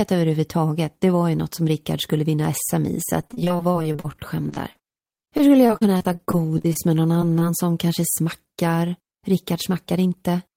överhuvudtaget, det var ju något som Rickard skulle vinna SM i så att jag var ju bortskämd där. Hur skulle jag kunna äta godis med någon annan som kanske smackar? Rickard smackar inte.